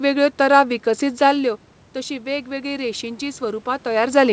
वेगवेगळ्यो तरा विकसीत जाल्यो तशीं वेगवेगळीं रेशींचीं स्वरुपां तयार जालीं.